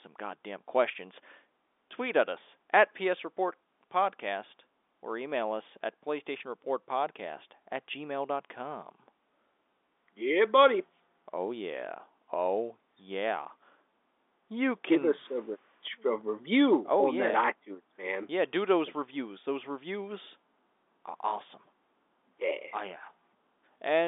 some goddamn questions. Tweet at us at PS Report Podcast or email us at PlayStationReportPodcast at gmail at gmail.com. Yeah, buddy. Oh, yeah. Oh, yeah. You can. Give us a, re- a review oh, on yeah. that iTunes, man. Yeah, do those reviews. Those reviews are awesome. Yeah. Oh, yeah. And